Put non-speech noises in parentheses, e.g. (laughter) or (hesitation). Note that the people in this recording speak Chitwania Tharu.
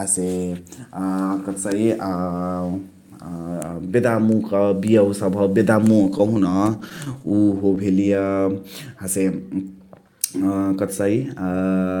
हसे अ कथसाइ अ बेदामुक बियवा सबह बेदामु कहुन उहो भेलिय । हसे अ (noise) कथसाइ (hesitation)